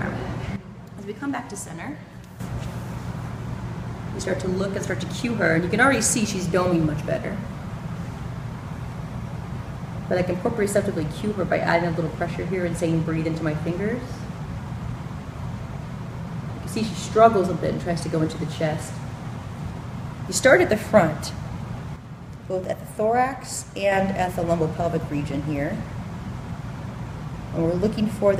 As we come back to center, we start to look and start to cue her, and you can already see she's doming much better. But I can proprioceptively cue her by adding a little pressure here and saying, breathe into my fingers. You can see she struggles a bit and tries to go into the chest. You start at the front, both at the thorax and at the lumbopelvic region here. And we're looking for the